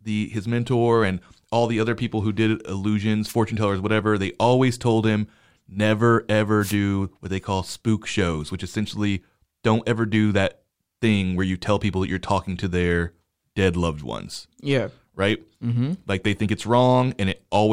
the his mentor, and all the other people who did illusions, fortune tellers, whatever, they always told him never ever do what they call spook shows, which essentially don't ever do that thing where you tell people that you're talking to their dead loved ones. Yeah. Right? Mm-hmm. Like they think it's wrong and it always